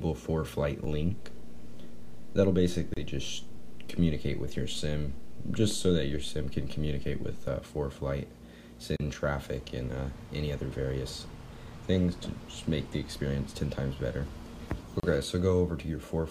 ForeFlight link. That'll basically just communicate with your sim, just so that your sim can communicate with uh, ForeFlight send traffic and uh, any other various things to just make the experience 10 times better. Okay, so go over to your